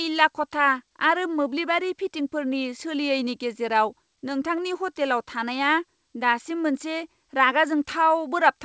मैला खथा आरो मोब्लिबारि फिटिंफोरनि सोलियैनि गेजेराव नोंथांनि ह'टेलाव थानायआ दासिम मोनसे रागाजोंथाव बोराबथावमोन।